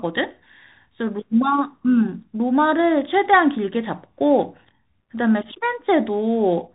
그래서 로마, 음, 로마를 최대한 길게 잡고, 그다음에 피렌체도